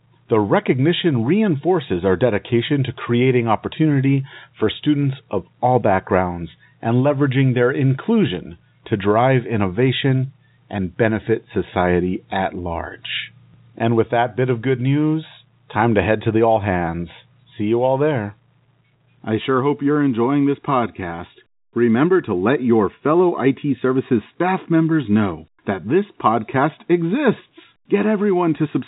The recognition reinforces our dedication to creating opportunity for students of all backgrounds and leveraging their inclusion to drive innovation and benefit society at large. And with that bit of good news, time to head to the All Hands. See you all there. I sure hope you're enjoying this podcast. Remember to let your fellow IT services staff members know that this podcast exists. Get everyone to